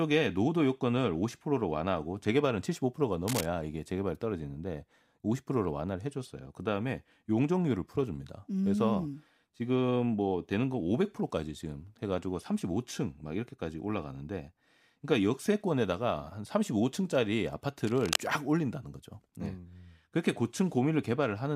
그쪽에 노후도 요건을 50%로 완화하고 재개발은 75%가 넘어야 이게 재개발이 떨어지는데 50%로 완화를 해줬어요. 그 다음에 용적률을 풀어줍니다. 그래서 음. 지금 뭐 되는 거 500%까지 지금 해가지고 35층 막 이렇게까지 올라가는데 그러니까 역세권에다가 한 35층짜리 아파트를 쫙 올린다는 거죠. 네. 음. 그렇게 고층 고밀을 개발을